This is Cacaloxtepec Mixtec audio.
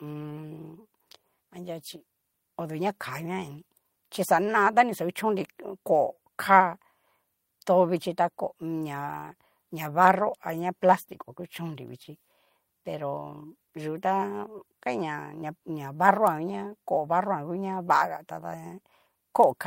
on. anria achí odu ña ká nguan ini, chí xana ta ni xa kuchón nri koo ká to vichí ta kó ña ña barro aña plastico kuchón nri, vichi pero yu ta kain ña ña barro ngu ña koo barro ngu ña vaga tada koo